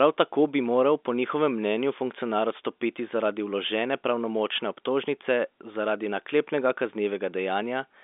Prav tako bi moral po njihovem mnenju funkcionar odstopiti zaradi vložene pravnomočne obtožnice zaradi naklepnega kaznivega dejanja,